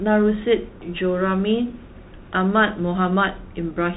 Nurrasyid Juraimi Ahmad Mohamed Ibrahim